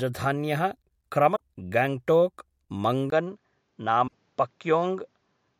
क्रमशः गङ्गटोक्, मङ्गन्, नामचि, पाक्योङ्ग्,